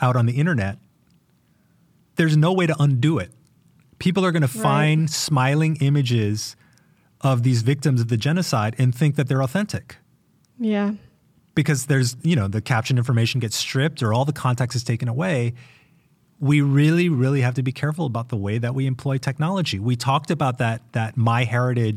out on the internet, there's no way to undo it. People are going to find right. smiling images of these victims of the genocide and think that they're authentic. Yeah. Because there's, you know, the caption information gets stripped or all the context is taken away. We really, really have to be careful about the way that we employ technology. We talked about that that MyHeritage